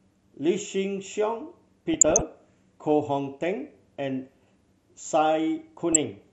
Lee Shih Shiong Peter Koh Hong Teng and Zai Kuning